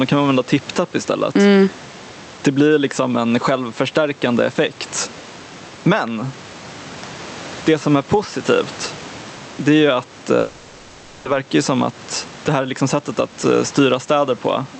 Då kan man använda TipTap istället. Mm. Det blir liksom en självförstärkande effekt. Men det som är positivt, det är ju att verkar ju som att det här liksom sättet att eh, styra städer på,